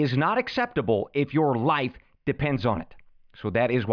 is not acceptable if your life depends on it. So that is why